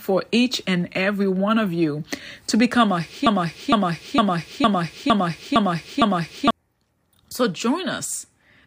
for each and every one of you to become a hero So join us.